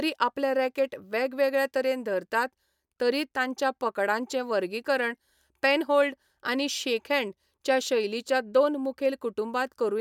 जरी आपले रॅकेट वेगवेगळ्या तरेन धरतात तरी तांच्या पकडांचें वर्गीकरण पेनहोल्ड आनी शेकहॅंड ह्या शैलींच्या दोन मुखेल कुटुंबांत करूं